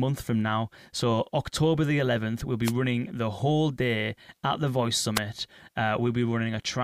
month from now. So, October the 11th, we'll be running the whole day at the Voice Summit. Uh, we'll be running a track